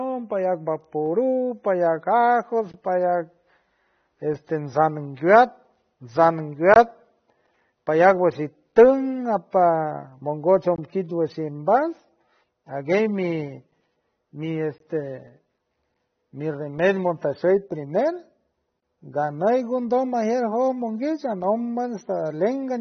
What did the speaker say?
ñonpa paya vaporuck paya ajos paya esta sanangreat, payat guashiton apa mongot chut mbats aguey mi, mi este remen montashuy primer ganuy gondo majier jo monguich ando hasta lengani